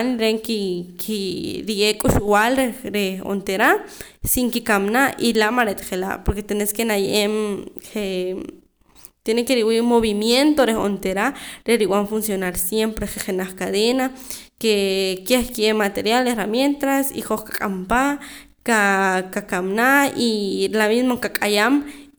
re' ki ki riye' k'uxb'al reh onteera sin kikamana y laa' man re'ta je'laa porque tenes ke naye'em je' tiene ke riwii' movimiento reh onteera reh rib'an funcionar siempre je' jenaj cadena kee keh kiye'em material herramientas y hoj kak'ampa qakamana y la mima qak'ayam